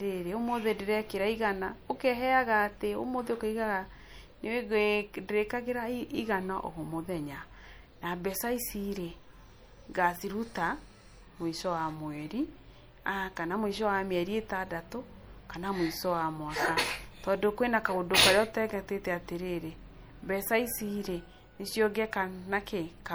atĩrĩrĩ ũmũthe ndĩrekĩra igana, ũkeheaga atĩ ũmũthe ũkaigaga, ndĩrĩkĩraga igana o mũthenya na mbeca ici rĩ ngaciruta mwico wa mweri kana mũico wa mĩeri ĩtandatũ kana mico wa mwaka tondũ kwĩna kaũndũ karĩa ũteretete atĩrĩrĩ mbeca ici rĩ nĩ cio ngeka nacio